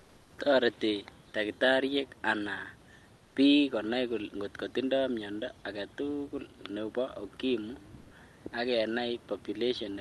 toreti takitariek anan piik konai kot kotindoo myondo agetugul nebo okimwi ak kenai population